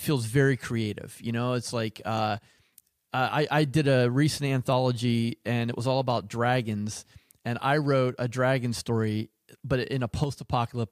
feels very creative you know it's like uh i i did a recent anthology and it was all about dragons and I wrote a dragon story, but in a post-apocalyptic